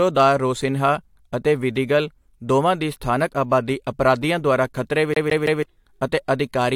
ਦਾ Rocinha ਅਤੇ Vidigal ਦੋਵਾਂ ਦੀ ਸਥਾਨਕ ਅਬਾਦੀ ਅਪਰਾਧੀਆਂ ਦੁਆਰਾ ਖਤਰੇ ਅਤੇ ਅਧਿਕਾਰੀਆਂ